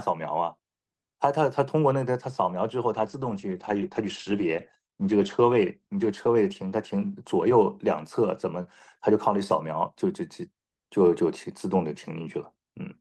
扫描啊，它它它通过那个它扫描之后，它自动去它它去识别你这个车位，你这个车位停它停左右两侧怎么，它就靠你扫描就就就就就停自动就停进去了。嗯。